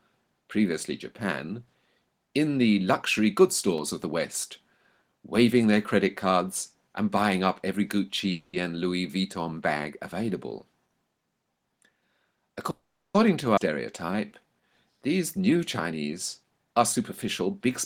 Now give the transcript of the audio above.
previously Japan, in the luxury goods stores of the West, waving their credit cards and buying up every Gucci and Louis Vuitton bag available. According to our stereotype, these new Chinese are superficial big